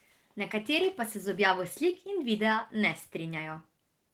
Nekateri pa se z objavo slik in videa ne strinjajo.